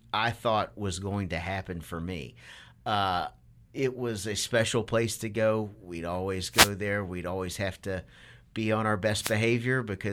I thought was going to happen for me. Uh, it was a special place to go. We'd always go there. We'd always have to be on our best behavior because